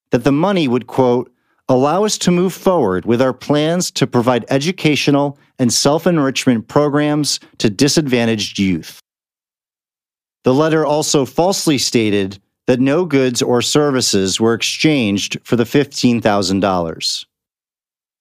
that the money would, quote, allow us to move forward with our plans to provide educational and self enrichment programs to disadvantaged youth. The letter also falsely stated that no goods or services were exchanged for the $15,000.